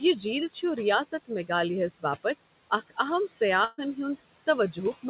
یہِ جھیٖل چھُ رِیاست میگھالیہَس باپتھ اکھ اَہَم سیاحن ہُنٛد توجہُک